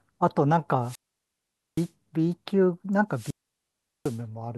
あとなんか、B 級、なんか もあ